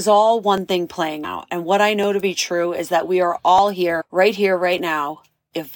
all one thing playing out. And what I know to be true is that we are all here, right here, right now,